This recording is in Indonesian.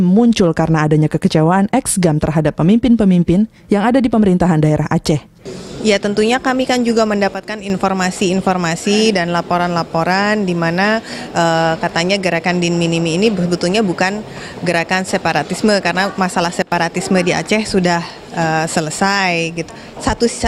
muncul karena adanya kekecewaan ex-GAM terhadap pemimpin-pemimpin yang ada di pemerintahan daerah Aceh. Ya tentunya kami kan juga mendapatkan informasi-informasi dan laporan-laporan di mana uh, katanya gerakan Din Minimi ini sebetulnya bukan gerakan separatisme karena masalah separatisme di Aceh sudah uh, selesai gitu. Satu satu